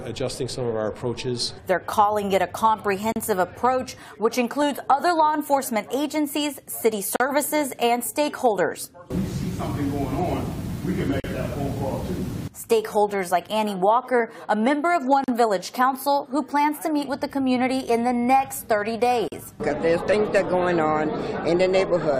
adjusting some of our approaches. They're calling it a comprehensive approach, which includes other law enforcement agencies, city services, and stakeholders. We see something going on we can make that phone call too. Stakeholders like Annie Walker, a member of One Village Council, who plans to meet with the community in the next 30 days. Because there's things that are going on in the neighborhood